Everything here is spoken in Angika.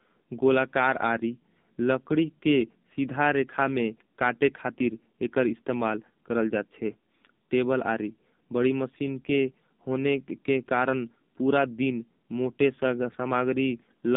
गोलाकार आरी। लकड़ी के सिधा रेखा में काटे खातीर एकर इस्तमाल करल। जाथ छे बड़ी मशीन के होने के कारण पूरा दिन मोटे। समागरी